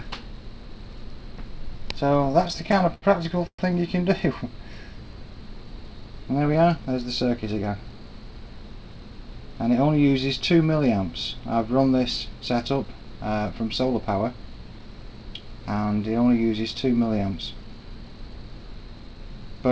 So that's the kind of practical thing you can do. and there we are. There's the circuit again. And it only uses 2 milliamps. I've run this setup uh, from solar power and it only uses 2 milliamps but